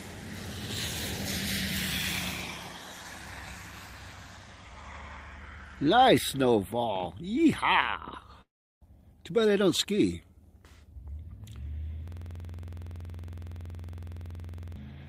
Nice snowfall. Yeehaw. Too bad I don't ski.